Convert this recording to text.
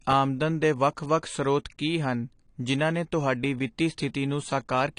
ਆਮਦਨ ਦੇ ਵੱਖ ਵੱਖ ਸਰੋਤ ਕੀ ਹਨ ਜਿਨ੍ਹਾਂ ਨੇ ਤੁਹਾਡੀ ਵਿੱਤੀ ਸਥਿਤੀ ਨੂੰ ਸਾਕਾਰ